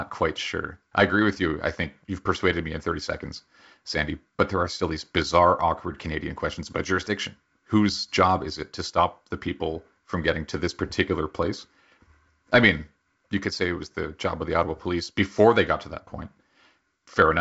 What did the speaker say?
quite sure. I agree with you. I think you've persuaded me in 30 seconds, Sandy, but there are still these bizarre, awkward Canadian questions about jurisdiction. Whose job is it to stop the people from getting to this particular place? I mean, you could say it was the job of the Ottawa police before they got to that point. Fair